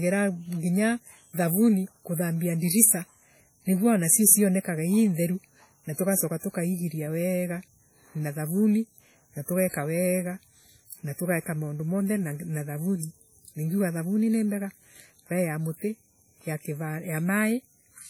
nginya thavuni kuthambia ndirisa niguo anacio. cionekage ii ntheru na tugacoka tukaigiria wega na thavuni na tugeka weega maundu monthe na thavuni. Ningiuga thavuni ni mbega. vaii ya muti ya maii